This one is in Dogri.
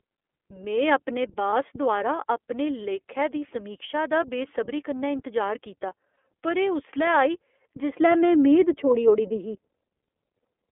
में अपने बास द्वारा अपने लेखै दी समीक्षा दा बेसबरी कन्नै इंतजार कीता, पर एह् उसलै आई जिसलै में मेद छोड़ी ओड़ी दी ही।